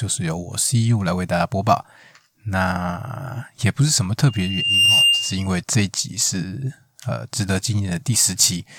是由我 CU 来为大家播报，那也不是什么特别原因哈，只是因为这一集是呃值得纪念的第十期